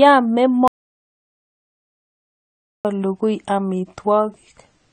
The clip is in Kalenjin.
Yamee kelugui amitwakiik